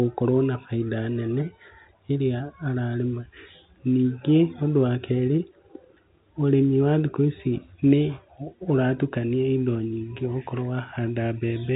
gũkorwo na baida nene rĩrĩa ararĩma. Ningĩ ũndũ wa kerĩ ũrĩmi wa thikũ ici nĩũratukania indo nyingĩ ũgakorwo wahanda mbembe,